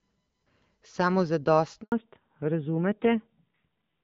Samozadostnost, razumete?